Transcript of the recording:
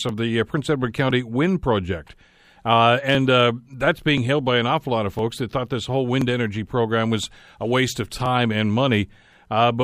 of the Prince Edward County wind project. and that's being hailed by an awful lot of folks that thought this whole wind energy program was a waste of time and money. Uh, but